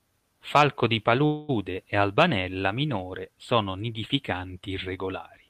Falco di palude e Albanella minore sono nidificanti irregolari.